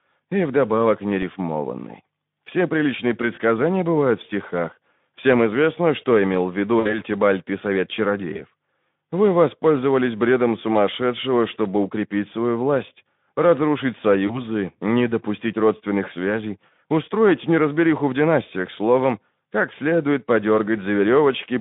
— «и вдобавок нерифмованный. Все приличные предсказания бывают в стихах. Всем известно, что имел в виду Эльтибальт и Совет Чародеев. Вы воспользовались бредом сумасшедшего, чтобы укрепить свою власть, разрушить союзы, не допустить родственных связей, устроить неразбериху в династиях, словом, как следует подергать за веревочки,